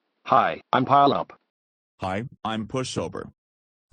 Hi, I'm Pile Up. Hi, I'm Pushover.